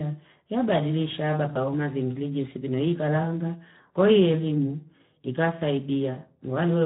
ya badilisha baba umazi ngilijilisipino ika langa. Koi elimu, ikasaidia. Nuhaliwe